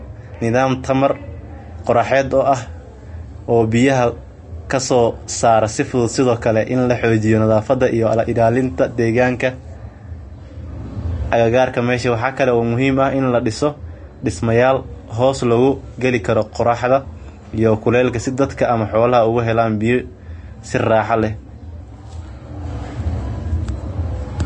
nidaam qoraxeed oo ah in lagu daro tamar amwaaxaa fican in lagu daro disma aay dadka hoos galin karaan iyo xolaha.